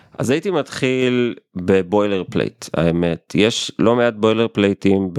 אז הייתי מתחיל בבוילר פלייט האמת יש לא מעט בוילר פלייטים